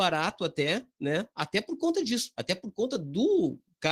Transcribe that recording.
barato até, né? Até por conta disso, até por conta do cara